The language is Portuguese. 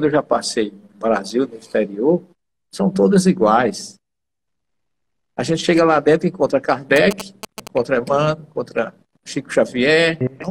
onde eu já passei no Brasil, no exterior, são todas iguais. A gente chega lá dentro e encontra Kardec, encontra Emmanuel, encontra Chico Xavier. Onde